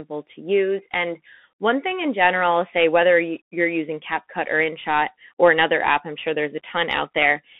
simple to use. And one thing in general, I'll say whether you're using CapCut or InShot or another app, I'm sure there's a ton out there,